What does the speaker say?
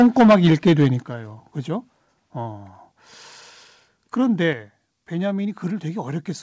꼼꼼하게 읽게 되니까요. 그죠? 어. 그런데 베냐민이 글을 되게 어렵게